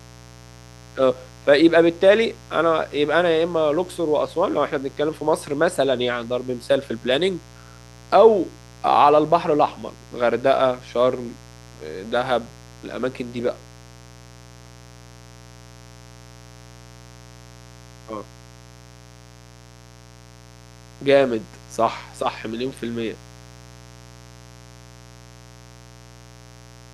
اه فيبقى بالتالي انا يبقى انا يا اما الاقصر واسوان لو احنا بنتكلم في مصر مثلا يعني ضرب مثال في البلاننج او على البحر الاحمر غردقه شرم آه، دهب الاماكن دي بقى اه جامد صح صح مليون في المية